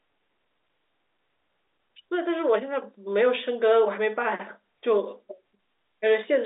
对，但是我现在没有生根，我还没办，就感觉限